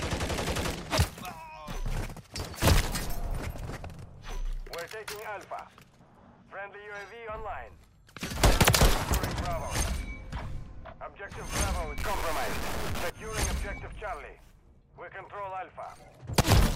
We're taking Alpha. Friendly UAV online. Bravo. Objective Bravo is compromised. Securing Objective Charlie. We control Alpha.